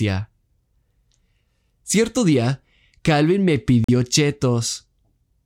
Cierto día, Calvin me pidió chetos.